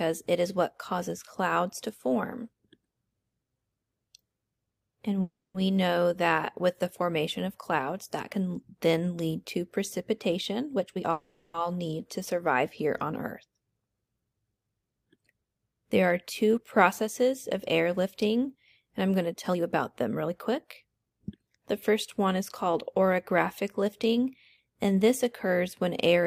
because it is what causes clouds to form. And we know that with the formation of clouds, that can then lead to precipitation, which we all need to survive here on Earth. There are two processes of air lifting, and I'm going to tell you about them really quick. The first one is called orographic lifting, and this occurs when air